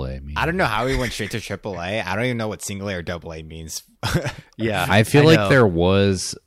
AAA means. I don't know how we went straight to Triple A. don't even know what single A or double A means. yeah, I feel I like know. there was.